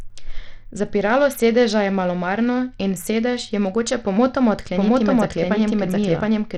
Zapiralo sedeža je malomarno in sedež je mogoče pomotoma odkleniti med zaklepanjem krmila.